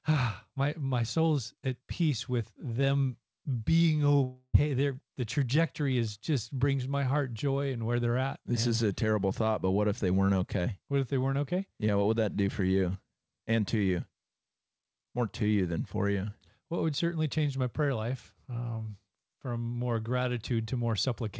my, my soul's at peace with them being okay. They're the trajectory is just brings my heart joy and where they're at. This is a terrible thought, but what if they weren't okay? What if they weren't okay? Yeah, what would that do for you and to you? More to you than for you. What would certainly change my prayer life um, from more gratitude to more supplication